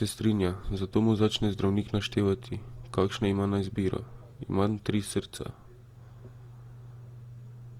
se strinja, zato mu začne zdravnik naštevati, kakšne ima na izbiro: "Imam tri srca.